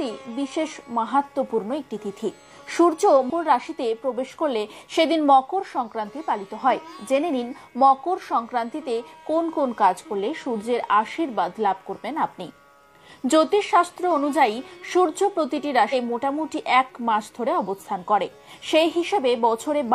বিশেষ মাহাত্মপূর্ণ একটি তিথি সূর্য মকর রাশিতে প্রবেশ করলে সেদিন মকর সংক্রান্তি পালিত হয় জেনে নিন মকর সংক্রান্তিতে কোন কোন কাজ করলে সূর্যের আশীর্বাদ লাভ করবেন আপনি জ্যোতিষশাস্ত্র অনুযায়ী সূর্য প্রতিটি রাশিতে মোটামুটি এক মাস ধরে অবস্থান করে সেই হিসেবে বছরে